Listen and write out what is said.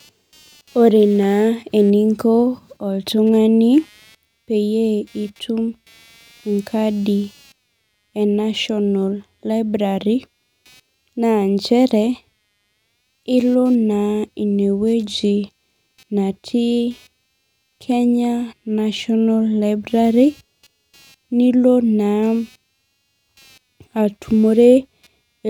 Ore na eninko oltungani peyie itum enkadi e national library na nchere ilo na inewueji natii kenya national library nilo na atumure